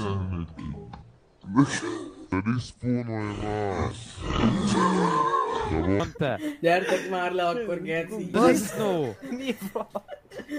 el neki. Te respawnolj már! Na van te! Gyertek már le akkor, Geci! Basznó! Mi van?